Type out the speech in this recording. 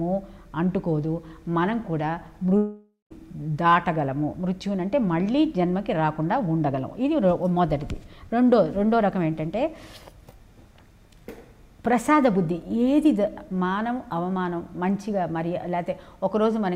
అంటుకోదు మనం కూడా దాటగలము మృత్యువుని అంటే మళ్ళీ జన్మకి రాకుండా ఉండగలము ఇది మొదటిది రెండో రెండో రకం ఏంటంటే ప్రసాద బుద్ధి ఏది మానం అవమానం మంచిగా మరి లేకపోతే ఒకరోజు మనకు